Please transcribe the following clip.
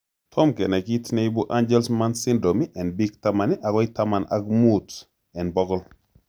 Tom kenai kiit neibu angelman syndrome en biik 10 agoi taman ak muut en bogol